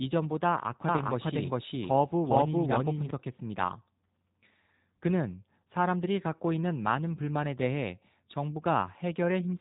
이전보다 악화된 것이 거부 원인이라고 분석했습니다. 그는 사람들이 갖고 있는 많은 불만에 대해 정부가 해결에